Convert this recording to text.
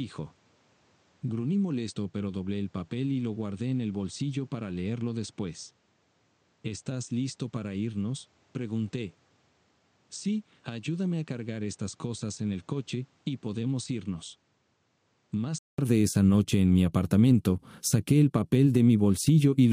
dijo. Gruní molesto pero doblé el papel y lo guardé en el bolsillo para leerlo después. ¿Estás listo para irnos? pregunté. Sí, ayúdame a cargar estas cosas en el coche y podemos irnos. Más tarde esa noche en mi apartamento, saqué el papel de mi bolsillo y